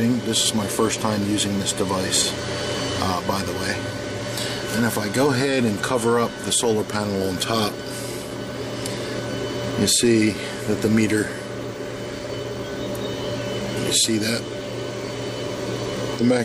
This is my first time using this device, uh, by the way. And if I go ahead and cover up the solar panel on top, you see that the meter, you see that? See the meter moving back